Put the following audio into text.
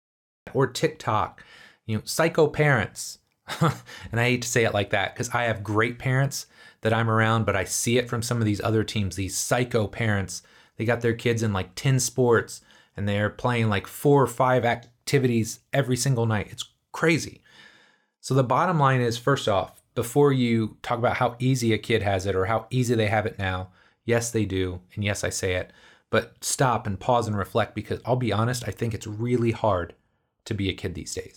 Snapchat or TikTok, you know, psycho parents. and I hate to say it like that because I have great parents that I'm around, but I see it from some of these other teams, these psycho parents. They got their kids in like 10 sports and they're playing like four or five activities every single night. It's crazy. So the bottom line is first off, before you talk about how easy a kid has it or how easy they have it now, yes, they do. And yes, I say it, but stop and pause and reflect because I'll be honest, I think it's really hard to be a kid these days.